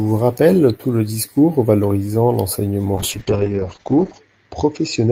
vous rappelle tout le discours valorisant l’enseignement supérieur court, professionnalisant.